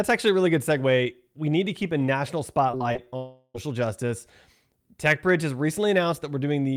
actually a really good segue. We need to keep a national spotlight social justice. TechBridge has recently announced that we're doing the